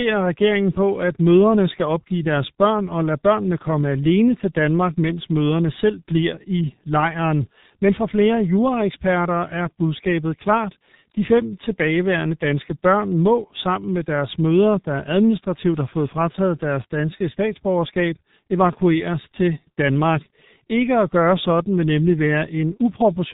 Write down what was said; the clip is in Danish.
regeringen på, at møderne skal opgive deres børn og lade børnene komme alene til Danmark, mens møderne selv bliver i lejren. Men for flere juraeksperter er budskabet klart. De fem tilbageværende danske børn må sammen med deres mødre, der administrativt har fået frataget deres danske statsborgerskab, evakueres til Danmark ikke at gøre sådan vil nemlig være en uproportionel